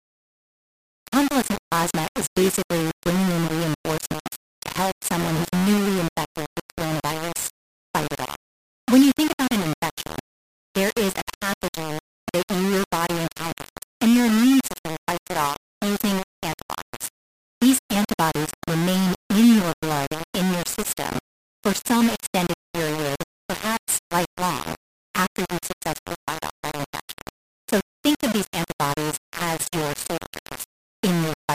Convalescent plasma is basically bringing in reinforcements to help someone who's newly infected with coronavirus fight it off. When you think about an infection, there is a pathogen that your body encounters, and your immune system fights it off using antibodies. These antibodies remain in your blood and in your system for some extended period, perhaps lifelong, after you successfully fight off that infection. So think of these antibodies as your soldiers in your fight